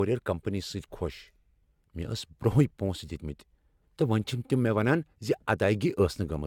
Courier company سۭتۍ خوش۔ مےٚ ٲس برونٛہٕے پۄنٛسہٕ دِتمتۍ، تہٕ وۄنۍ چھ تم مےٚ ونان ز ادایگی ٲس نہ گمٕژ۔